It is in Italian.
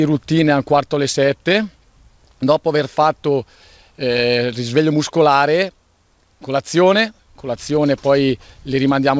routine a un quarto alle sette, dopo aver fatto eh, risveglio muscolare, colazione, colazione poi li rimandiamo